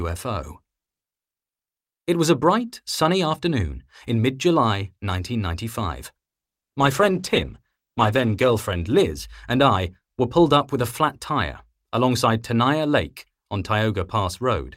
UFO. It was a bright, sunny afternoon in mid July 1995. My friend Tim, my then girlfriend Liz, and I were pulled up with a flat tyre alongside Tenaya Lake on Tioga Pass Road,